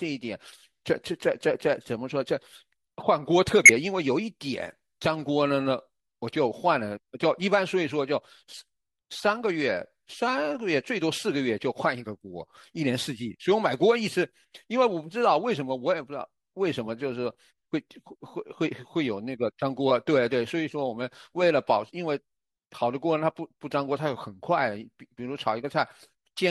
一点，这这这这这怎么说？这换锅特别，因为有一点粘锅了呢，我就换了，就一般所以说就三三个月。三个月最多四个月就换一个锅，一年四季。所以我买锅一直，因为我不知道为什么，我也不知道，为什么就是会会会会有那个粘锅？对对，所以说我们为了保，因为好的锅它不不粘锅，它很快。比比如炒一个菜，煎